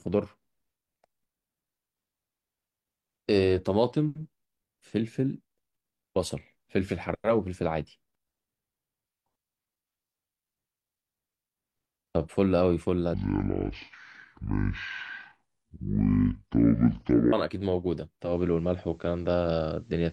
الخضار آه، طماطم فلفل بصل فلفل حراق وفلفل عادي طب فل قوي فل زي العسل ماشي والتوابل طبعا اكيد موجوده التوابل والملح والكلام ده الدنيا تمام